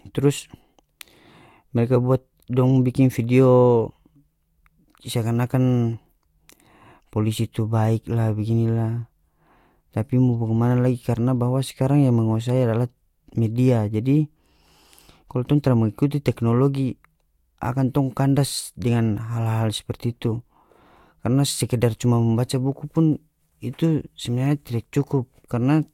trus mereka buat dong bikin vidio seakan-akan polisi tu baikla baginila tapi mau bagimana lagi karna bahwa skarang yang menguasai adalah media jadi kalu tong tara mengikuti teknologi akan tong kandas dengan hal-hal seperti itu karna sekedar cuma membaca buku pun itu sebenarnya tidak cukup karna